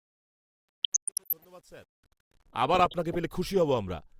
আমাদের ওপর বিশ্বাস রাখার জন্য ধন্যবাদ, স্যার। আবার আপনাকে পেলে খুশি হব আমরা।